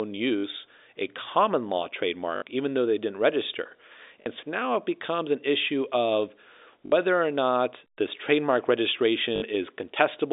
use a common law trademark, even though they didn't register. And so now it becomes an issue of whether or not this trademark registration is contestable